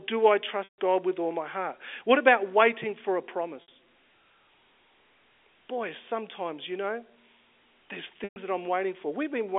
do I trust God with all my heart? What about waiting for a promise? Boy, sometimes, you know, there's things that I'm waiting for. We've been